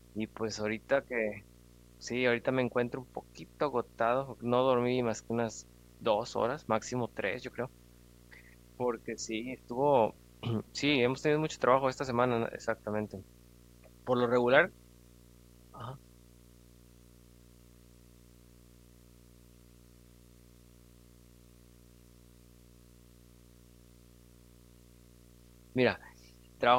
y pues ahorita que, sí, ahorita me encuentro un poquito agotado, no dormí más que unas dos horas, máximo tres, yo creo, porque sí, estuvo... Sí, hemos tenido mucho trabajo esta semana, ¿no? exactamente. Por lo regular, ajá, mira, trabajo